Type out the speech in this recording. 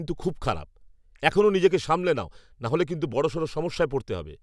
কিন্তু খুব খারাপ! এখনও নিজেকে সামলে নাও, নাহলে কিন্তু বড়সড় সমস্যায় পড়তে হবে।